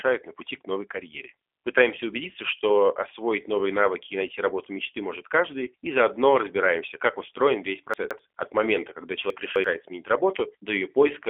мешают на пути к новой карьере. Пытаемся убедиться, что освоить новые навыки и найти работу мечты может каждый, и заодно разбираемся, как устроен весь процесс, от момента, когда человек решает сменить работу, до ее поиска